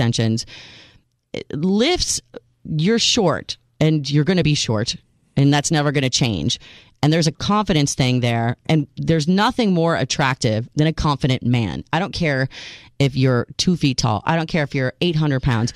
extensions. Lifts you're short and you're going to be short, and that's never going to change. And there's a confidence thing there. And there's nothing more attractive than a confident man. I don't care if you're two feet tall, I don't care if you're 800 pounds.